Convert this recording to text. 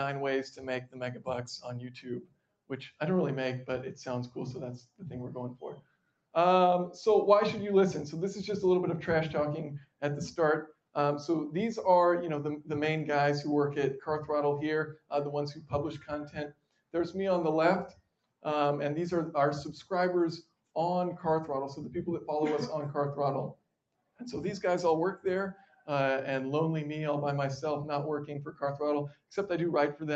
nine ways to make the megabucks on YouTube, which I don't really make, but it sounds cool, so that's the thing we're going for. Um, so why should you listen? So this is just a little bit of trash talking at the start. Um, so these are, you know, the, the main guys who work at Car Throttle here, uh, the ones who publish content. There's me on the left, um, and these are our subscribers on Car Throttle, so the people that follow us on Car Throttle. And so these guys all work there, uh, and lonely me all by myself, not working for Car Throttle, except I do write for them,